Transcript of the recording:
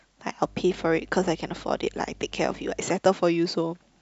like I'll pay for it cause I can afford it like I take care of you I settle for you so